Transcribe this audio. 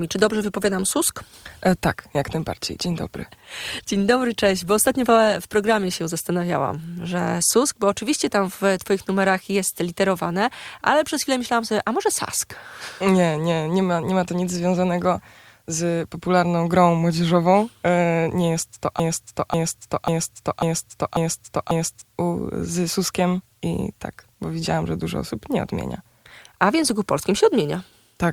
Czy dobrze wypowiadam Susk? E, tak, jak najbardziej. Dzień dobry. Dzień dobry, cześć, bo ostatnio w programie się zastanawiałam, że Susk, bo oczywiście tam w twoich numerach jest literowane, ale przez chwilę myślałam sobie, a może Sask? Nie, nie, nie ma, nie ma to nic związanego z popularną grą młodzieżową. E, nie jest to A u, z Suskiem i tak, bo widziałam, że dużo osób nie odmienia. A w języku polskim się odmienia. Tak,